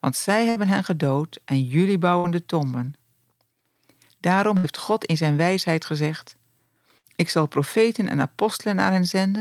want zij hebben hen gedood en jullie bouwen de tomben. Daarom heeft God in zijn wijsheid gezegd: Ik zal profeten en apostelen naar hen zenden,